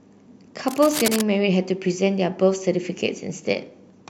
couples getting married had to present their birth certificates instead